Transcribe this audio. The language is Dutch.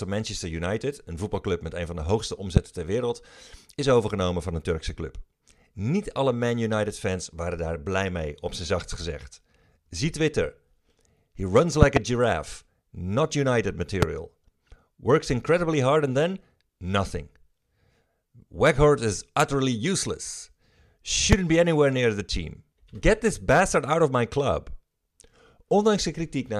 door Manchester United, een voetbalclub met een van de hoogste omzetten ter wereld, is overgenomen van een Turkse club. Niet alle Man United fans waren daar blij mee, op zijn zacht gezegd. Zie Twitter. He runs like a giraffe. Not United material. Works incredibly hard and then nothing. Weghorst is utterly useless. Shouldn't be anywhere near the team. Get this bastard out of my club. Ondanks de kritiek na